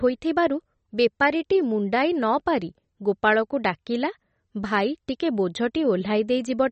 ହୋଇ ଥିବାରୁ ବେପାରୀଟି ମୁଣ୍ଡାଇ ନ ପାରି ଗୋପାଳକୁ ଡାକିଲା, ଭାଇ ଟିକେ ବୋଝଟି ଓହ୍ଲାଇ ଦେଇ ଯିବଟି